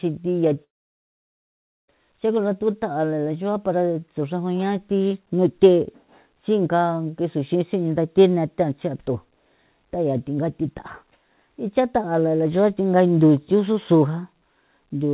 xithi tse rugathutha'a lele xrua para ruxra juañan thinuthe tsinga ngexu xisintha thena thantsea thu thayea thinga thitha ichatha' ala la yo thinga ndo tsususu jan ndu